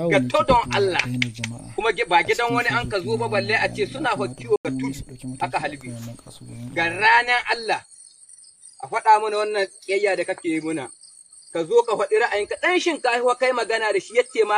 ga don Allah kuma ba gidan wani an ka zo ba balle a ce suna kiwo ga tudu aka halbi ga ranar Allah a faɗa mana wannan kiyayya da kake yi muna ka zo ka faɗi ra'ayin ka ɗan shinkafa kai magana da shi yace ma